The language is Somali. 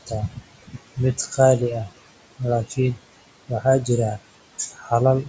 kartaa mid qaali ah. Laakiin waxaa jira xalal